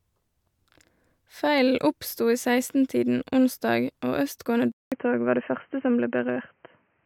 Feilen oppsto i 16-tiden onsdag, og østgående dagtog var det første som ble berørt.